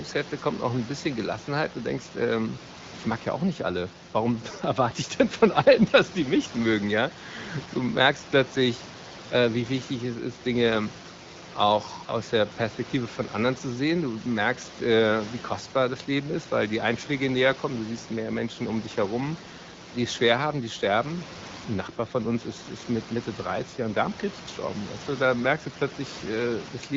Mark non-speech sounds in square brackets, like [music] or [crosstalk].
Lebenshälfte kommt noch ein bisschen Gelassenheit. Du denkst, ähm, ich mag ja auch nicht alle. Warum [laughs] erwarte ich denn von allen, dass die mich mögen, ja? Du merkst plötzlich, äh, wie wichtig es ist, Dinge auch aus der Perspektive von anderen zu sehen. Du merkst, äh, wie kostbar das Leben ist, weil die Einschläge näher kommen. Du siehst mehr Menschen um dich herum, die es schwer haben, die sterben. Ein Nachbar von uns ist, ist mit Mitte 30 an Darmkrebs gestorben. Weißt du, da merkst du plötzlich, äh, das